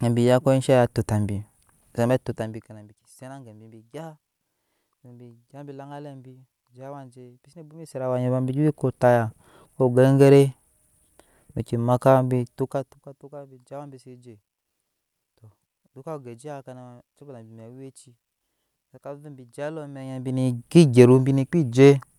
nabiya ko enshe wa totabi sakabe tot tabi nabi gyaa nabi gyaa bi aŋgale bibi kuma bisenne bwoma set awaa nyi ba biko taya kogengele bike maka bi maka bi tuka je awa bi seje to dukka gejiya kana soboda binewa aweei saka vɛɛ bi je alum mɛk nyi bne ga kyenu bine kpe je.